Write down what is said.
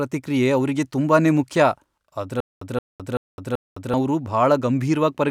ಪ್ರತಿಕ್ರಿಯೆ ಅವ್ರಿಗೆ ತುಂಬಾನೇ ಮುಖ್ಯ. ಅದ್ರಲ್ಲೂ ಅವ್ರು ಭಾಳ ಗಂಭೀರ್ವಾಗ್